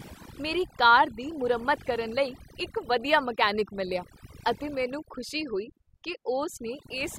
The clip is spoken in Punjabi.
ਮੇਰੀ ਕਾਰ ਦੀ ਮੁਰੰਮਤ ਕਰਨ ਲਈ ਇੱਕ ਵਧੀਆ ਮਕੈਨਿਕ ਮਿਲਿਆ ਅਤੇ ਮੈਨੂੰ ਖੁਸ਼ੀ ਹੋਈ ਕੀ ਉਸ ਨੇ ਇਸ